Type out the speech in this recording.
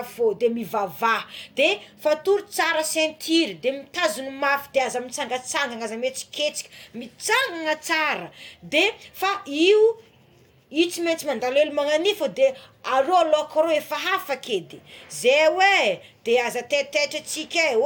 fo de mivavaha de fatory tsara ceinture de mitazony mafy de aza misy mitsangatsangana aza mihetsiketsika mijanona tsara de fa io io tsy mantsy mandalo hely magnagn'io fa de alohalohako arô efa hafaka ediny zay oé de aza taitaitra tsiké zay